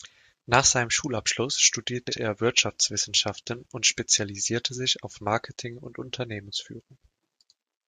Nach seinem Schulabschluss studierte er Wirtschaftswissenschaften und spezialisierte sich auf Marketing und Unternehmensführung.